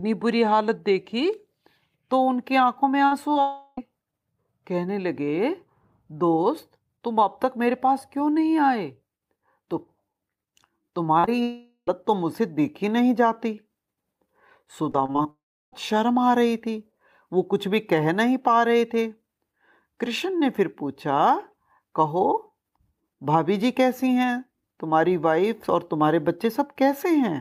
बुरी हालत देखी तो उनकी आंखों में आंसू कहने लगे दोस्त तुम अब तक मेरे पास क्यों नहीं आए तुम्हारी हालत तो मुझसे देखी नहीं जाती सुदामा शर्म आ रही थी वो कुछ भी कह नहीं पा रहे थे कृष्ण ने फिर पूछा कहो भाभी जी कैसी हैं तुम्हारी वाइफ और तुम्हारे बच्चे सब कैसे हैं